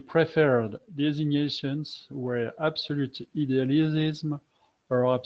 preferred designations were "Absolute Idealism" or